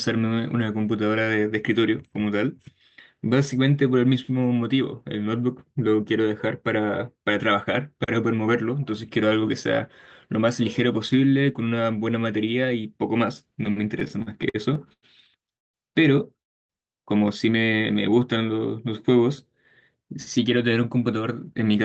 hacerme una computadora de, de escritorio como tal. Básicamente por el mismo motivo. El notebook lo quiero dejar para, para trabajar, para poder moverlo. Entonces quiero algo que sea lo más ligero posible, con una buena batería y poco más. No me interesa más que eso. Pero como sí me, me gustan los, los juegos, sí quiero tener un computador en mi